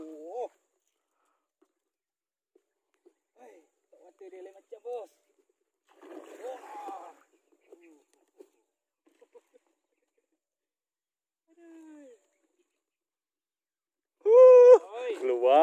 Hei, macam bos. Oh.